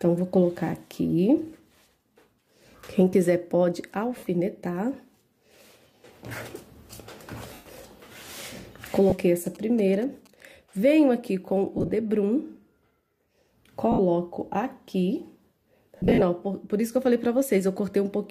Então, vou colocar aqui. Quem quiser pode alfinetar. Coloquei essa primeira. Venho aqui com o debrum, coloco aqui. Tá vendo? Ó, por, por isso que eu falei pra vocês, eu cortei um pouquinho